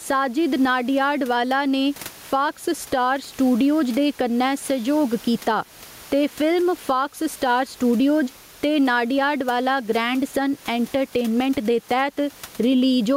साजिद नाडियाडवाला ने Fox Star Studios दे कन्नै सैहयोग कीता ते फिल्म फाक्स स्टार स्टूडियोज ते नाडियाडवाला ग्रैंडसन एंटरटेनमेंट दे तैह्त रिलीज